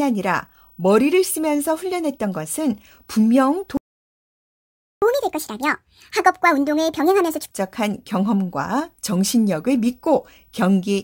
아니라 머리를 쓰면서 훈련했던 것은 분명 도움이 될 것이라며 학업과 운동을 병행하면서 축적한 경험과 정신력을 믿고 경기에